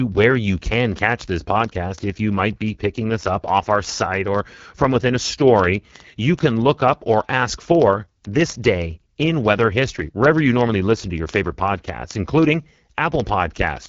where you can catch this podcast. If you might be picking this up off our site or from within a story, you can look up or ask for this day in weather history, wherever you normally listen to your favorite podcasts, including Apple Podcasts,